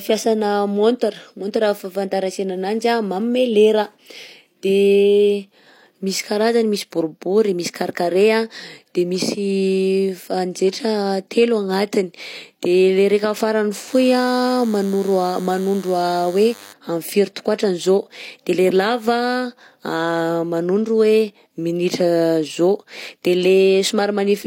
fiasana montre, montre fafantarantsena ananjy a magnome lera, de misy karazany misy boribory, misy carré carré, de misy fanjetra telo agnatiny, de le reka farany fohy manoro a- manondro hoe amin'ny firy tokoatrany zao, de le lava a manondro hoe minitra zao, de le somary manifinify